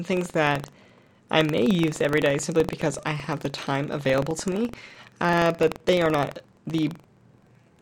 things that I may use every day simply because I have the time available to me. Uh, but they are not the